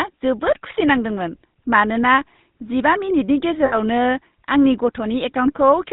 जोबोद खुसि नांदोंमोन। मानोना जिबा मिनिटनि गेजेरावनो आंनि गथ'नि एकाउन्टखौ